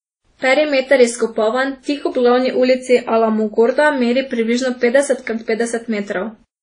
Perimeter izkopavanj tik ob glavni ulici Alamogorda meri približno petdeset krat petdeset metrov.